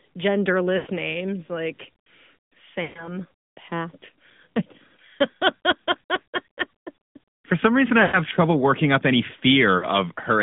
genderless names like Sam, Pat. For some reason, I have trouble working up any fear of